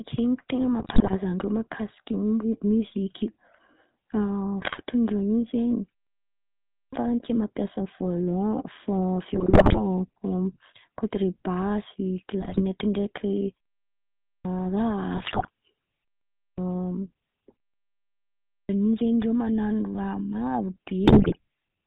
zen̈y. Ten̈a mampalaza an-drô mahakasiky mioziky. A fôtony irô zen̈y tany tia mampiasa vôlon vô- violon, kontra basy, kilarinety ndraiky raha hafa. andran'in̈y zen̈y irô man̈ano raha marô be oe!